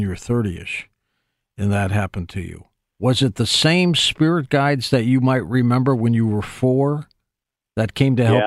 you were 30ish and that happened to you was it the same spirit guides that you might remember when you were four that came to help